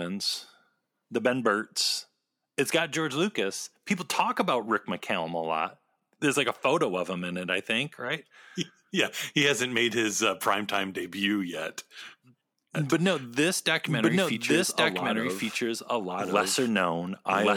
Coleman's, the Ben Burtt's. It's got George Lucas. People talk about Rick McCallum a lot, there's like a photo of him in it, I think, right? yeah, he hasn't made his uh, primetime debut yet. But no, this documentary features a lot of lesser known ILM